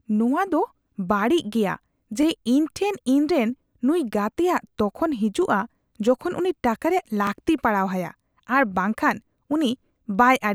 ᱱᱚᱶᱟ ᱫᱚ ᱵᱟᱹᱲᱤᱤ ᱜᱮᱭᱟ ᱡᱮ ᱤᱧ ᱴᱷᱮᱱ ᱤᱧᱨᱮᱱ ᱱᱩᱭ ᱜᱟᱛᱮᱭᱟᱜ ᱛᱚᱠᱷᱚᱱ ᱦᱤᱡᱩᱜᱼᱟ ᱡᱚᱠᱷᱚᱱ ᱩᱱᱤ ᱴᱟᱠᱟ ᱨᱮᱭᱟᱜ ᱞᱟᱹᱠᱛᱤ ᱯᱟᱲᱟᱣ ᱟᱭᱟ ᱟᱨ ᱵᱟᱝᱠᱷᱟᱱ ᱩᱱᱤ ᱵᱟᱭ ᱵᱟᱭ